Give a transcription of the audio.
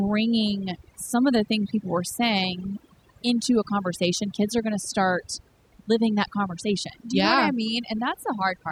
bringing some of the things people were saying into a conversation, kids are going to start living that conversation. Do you yeah. know what I mean? And that's the hard